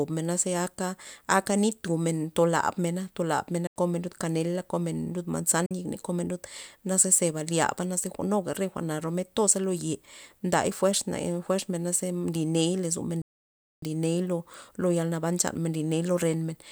tobmena aka aka nit jwu'men tolabmena tolabmena komen lud kanela komen lud manzan yekney komen lud naze ze lyaba naze nuga re jwa'na romed toza lo ye ndar fuerz men nday za nliney lozomen nly ney lo yal naban chanmen nliney lo ren men